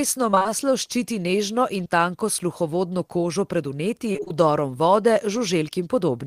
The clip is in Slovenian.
Ušesno maslo ščiti nežno in tanko sluhovodno kožo pred vnetji, vdorom vode, žuželk in podobnim.